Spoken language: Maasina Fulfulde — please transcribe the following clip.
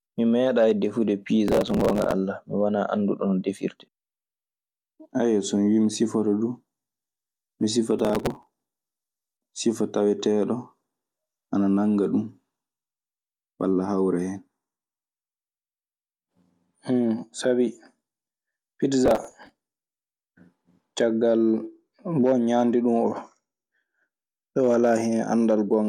Mi meeɗaayi defude piisa so ngoonga Alla. Mi wanaa annduɗo no defirtee. so mi wii mi sifoto duu, mi sifotaako sifa taweteeɗo ana nannga ɗun walla hawra hen. Sabi pidsaa caggal mo mbowmi ñaande ɗun oo mi walaa hen anndal